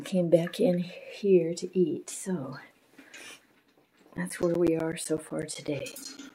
came back in here to eat. So that's where we are so far today